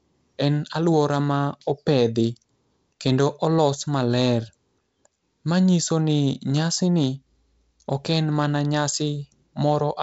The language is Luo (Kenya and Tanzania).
en aluora ma opedhi kendo olos maler . Manyiso ni nyasi ni ok en mana nyasi moro